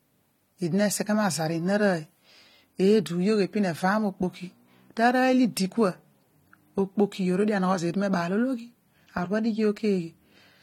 eedi neseghe ma azaar inon na arooy, eduughogh epin evamokpoki, taa rooy olo idi kua, okpoki orue dio anogho zeedi miibalo loghi. aar obho adigh obho ikezeghe,